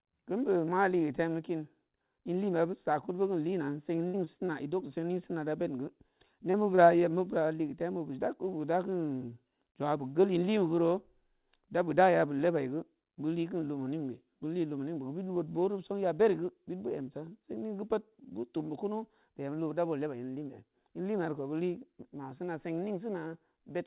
Kim boo maa legitemu kin nleemeya bu saa kan seng neng sina da ko seng sena da bed guu neb mubura, yebmu bura leegi temu dakum bura kum zong āa bu gul nleemeburo daa bu daya bu bebuaa guu bu leekum lumu neng ni, bu lee lumu neng yi gu bit wod buru ya beru guu bit bu yam taa sin guu neng guu pat bu tum bu kunu bu nyan lumuru dab lebba nleena nleemiya koo bao lee ma nisa seg neng sina bed